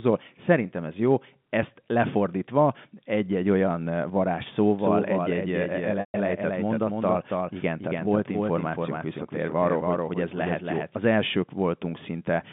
szerintem ez jó, ezt lefordítva egy-egy olyan eh, varázs szóval, egy-egy eh, ele- elejtett mondattal, igen, tehát volt információnk visszatérve arról, hogy, hogy ez lehet jó. Az elsők voltunk szinte,